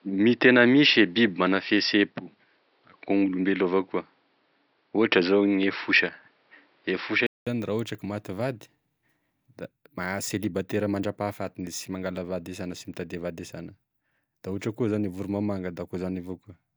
Mi- tena misy e biby mana fihesepo ako gn'olombelo evakoa, ohatra zao gne fosa,e fosa io zany raha ohatra ka maty vady da ma- selibatera mandrapahafatiny izy sy mangala vady esana, sy mitadia vady esana, da ohatra koa zany e voro mamanga da akoa izany evao koa.